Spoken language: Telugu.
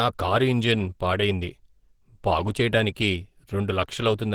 నా కారు ఇంజిన్ పాడయింది, బాగు చెయ్యటానికి రెండు లక్షలౌతుందని